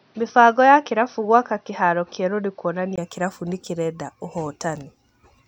Mĩbango ya kĩrabu gwaka kĩharo kĩerũ nĩkuonania kĩrabu nĩ kĩrenda ũhotani.